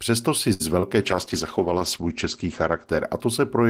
Přesto si z velké části zachovala svůj český charakter a to se